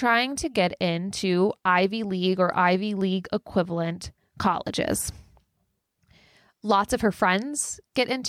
trying to get into Ivy League or Ivy League equivalent colleges. Lots of her friends get